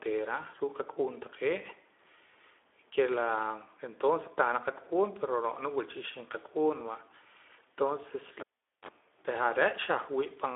onteera reh ruu' qak'uun taqee' y ke la entonces tah naq qak'uun pero ro'na wula cha ixib' qak'uun va entonces reh are' xah wii pan